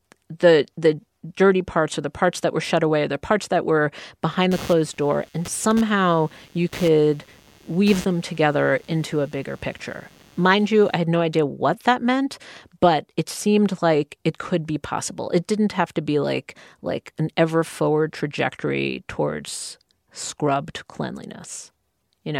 the the dirty parts or the parts that were shut away or the parts that were behind the closed door and somehow you could weave them together into a bigger picture mind you i had no idea what that meant but it seemed like it could be possible it didn't have to be like like an ever forward trajectory towards scrubbed cleanliness you